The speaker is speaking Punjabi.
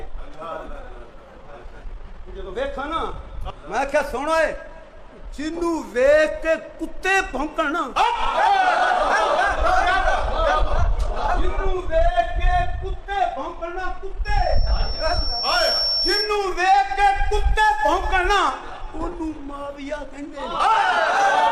ਜਦੋਂ ਵੇਖਾ ਨਾ ਮੈਂ ਕਿਹਾ ਸੋਹਣਾ ਏ ਜਿੰਨੂੰ ਵੇਖ ਕੇ ਕੁੱਤੇ ਭੌਂਕਣ ਜਿੰਨੂ ਵੇਖ ਕੇ ਕੁੱਤੇ ਭੌਂਕਣਾ ਕੁੱਤੇ ਜਿੰਨੂ ਵੇਖ ਕੇ ਕੁੱਤੇ ਭੌਂਕਣਾ ਉਹਨੂੰ ਮਾਵਿਆ ਕਹਿੰਦੇ ਨੇ